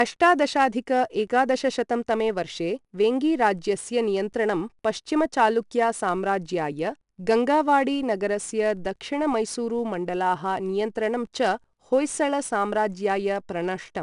अष्टादशाधिक एकादशशतं तमे वर्षे, वेङ्गी राज्यस्य नियन्त्रणं पश्चिमचालुक्या साम्राज्याय, गङ्गावाडी नगरस्य दक्षिणमैसूरुमण्डलाः नियन्त्रणं च होय्सळ साम्राज्याय प्रणष्टम्।